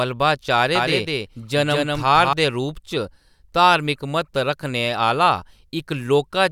वल्लभाचार्य दे जनम थाह्‌र दे रूप च धार्मिक म्हत्तव आह्‌‌‌ला इक लौह्‌‌‌का